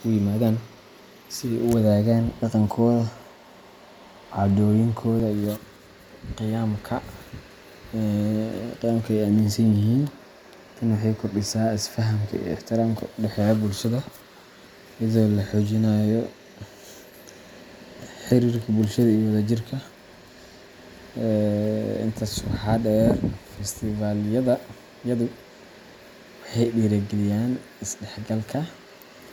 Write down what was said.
wadaagaan dhaqankooda, caadooyinkooda iyo qiyamka ay aaminsan yihiin. Tani waxay kordhisaa isfahamka iyo ixtiraamka u dhexeeya bulshada, iyadoo la xoojinayo xiriirka bulshada iyo wadajirka. Intaa waxaa dheer, festival-yadu waxay dhiirrigeliyaan is-dhexgalka,